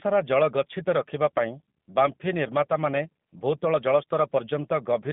ଜଳ ଗଚ୍ଛିତ ରଖିବା ପାଇଁ ବାମ୍ଫୀ ନିର୍ମାତାମାନେ ଭୂତଳ ଜଳସ୍ତର ପର୍ଯ୍ୟନ୍ତ ଗଭୀର